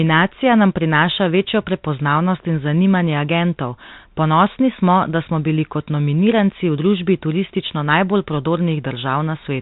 Nominacija nam prinaša večjo prepoznavnost in zanimanje agentov, ponosni smo, da smo bili kot nominiranci v družbi turistično najbolj prodornih držav na